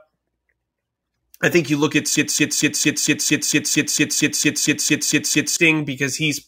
I think you look at Sua interesting because he's